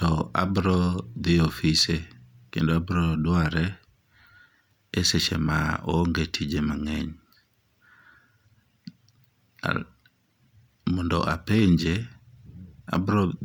to abro dhi e ofise kendo abro dware eseche ma oonge tije mangeny. Mondo apenje abro